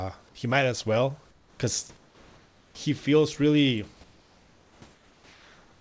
he might as well, because he feels really